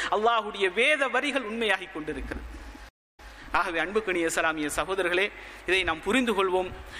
அல்லாஹுடைய வேத வரிகள் உண்மையாகி கொண்டிருக்கிறது ஆகவே அன்புக்கணி இஸ்லாமிய சகோதரர்களே இதை நாம் புரிந்து கொள்வோம்